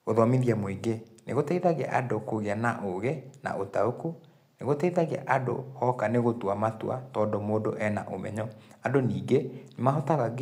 Gũthomithia mũingĩ nĩ gũteithagia andũ kũgĩa na ũgĩ na ũtaũku, nĩ gũteithagia andũ oka nĩ gũtua matua tondũ mũndũ e na ũmenyo. Andũ ningĩ, nĩ mahotaga